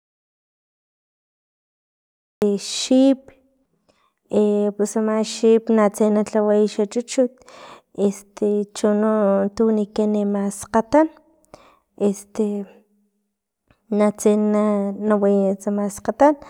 xip pus ama xip natse na lhaway xa chuchut, este chono tuno wanikan ama skgatan, este natse na way tsama skgatan,